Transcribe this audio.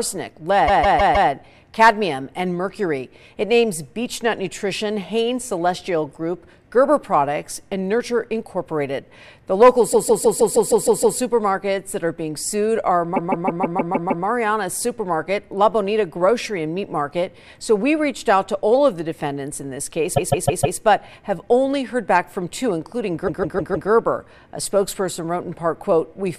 arsenic, lead, cadmium, and mercury. It names Beechnut Nutrition, Hain Celestial Group, Gerber Products, and Nurture Incorporated. The local supermarkets that are being sued are Mariana's Supermarket, La Bonita Grocery and Meat Market. So we reached out to all of the defendants in this case, but have only heard back from two, including Gerber. A spokesperson wrote in part, quote, we